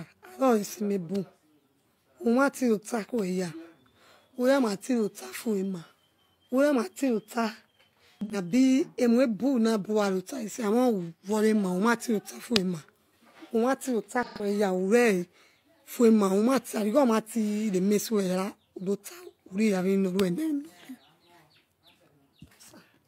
umatin orese emebu urati rotsa khweya ure rati rotsa fue ma unematirotsa nabi emoibu na bi who rarotsa rese amouwore ma umati rotsa fuo ema nuati ari gho mati rire meso eyara orosta uri aviri nor rue nare.